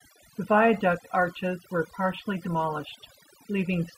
The viaduct arches were partially demolished, leaving